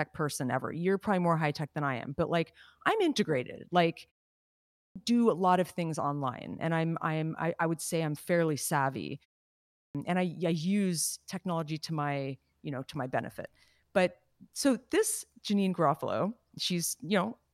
person ever. You're probably more high tech than I am, but like I'm integrated. Like do a lot of things online and I'm I'm I, I would say I'm fairly savvy. and I, I use technology to my, you know, to my benefit. But so this Janeane Garofalo, she's, you know,